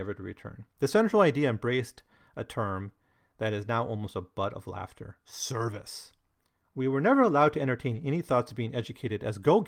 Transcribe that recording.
never to return. The central idea embraced a term that is now almost a butt of laughter service. We were never allowed to entertain any thoughts of being educated as go